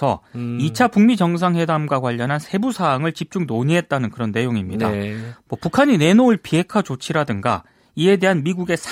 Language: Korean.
음. 2차 북미 정상회담과 관련한 세부 사항을 집중 논의했다는 그런 내용입니다. 네. 뭐 북한이 내놓을 비핵화 조치라든가 이에 대한 미국의